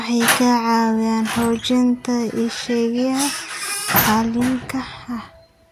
Waxay ka caawiyaan xoojinta iskaashiga caalamiga ah.